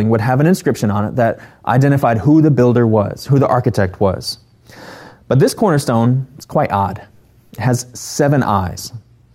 would have an inscription on it that identified who the builder was, who the architect was. But this cornerstone is quite odd. It has seven eyes.